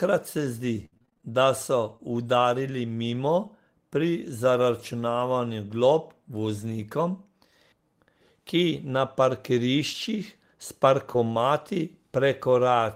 se zdi, da so udarili mimo pri zaračunavanju glob voznikom, ki na parkiriščih s parkomati prekoračijo